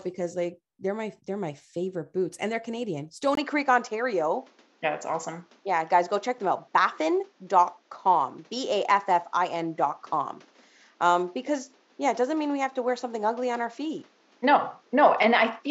because like they're my they're my favorite boots, and they're Canadian, Stoney Creek, Ontario. Yeah, it's awesome. Yeah, guys, go check them out. Baffin.com, B A F F I N.com. Um, because yeah, it doesn't mean we have to wear something ugly on our feet. No, no. And I